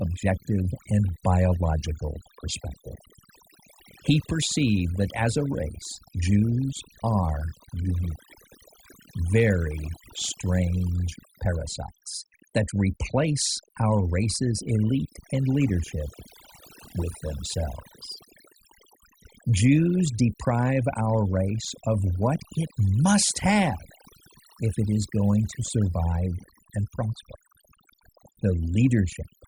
objective, and biological perspective. He perceived that as a race, Jews are unique. Very strange parasites that replace our race's elite and leadership with themselves. Jews deprive our race of what it must have if it is going to survive and prosper. The leadership